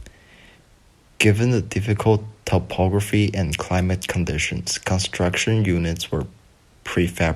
Given the difficult topographic and climatic conditions, construction units were